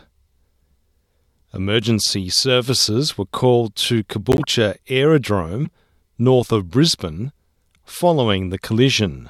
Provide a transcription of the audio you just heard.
Emergency services were called to Caboolture Aerodrome, north of Brisbane, following the collision.